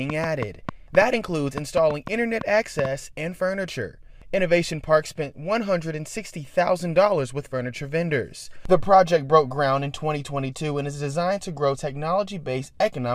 added. That includes installing internet access and furniture. Innovation Park spent $160,000 with furniture vendors. The project broke ground in 2022 and is designed to grow technology based economic